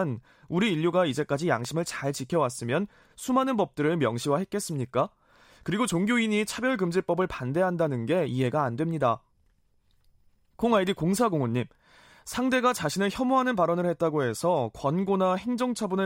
우리 인류가 이제까지 양심을 잘 지켜왔으면 수많은 법들을 명시화했겠습니까? 그리고 종교인이 차별금지법을 반대한다는 게 이해가 안 됩니다. 콩아이디 0405님 상대가 자신을 혐오하는 발언을 했다고 해서 권고나 행정처분을